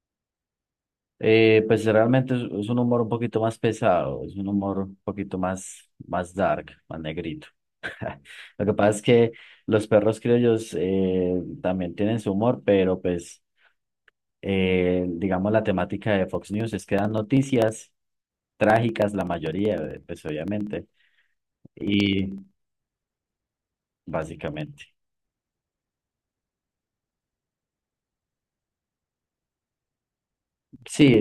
Eh, pues realmente es, es un humor un poquito más pesado, es un humor un poquito más, más dark, más negrito. Lo que pasa es que los perros criollos eh, también tienen su humor, pero pues, eh, digamos, la temática de Fox News es que dan noticias trágicas la mayoría, eh, pues obviamente, y básicamente. Sí,